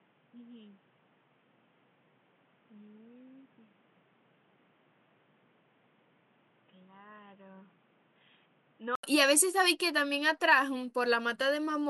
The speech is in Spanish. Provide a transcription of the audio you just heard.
Ujú. Mm, claro. No, y a veces sabéis que también atrás, mm, por la mata de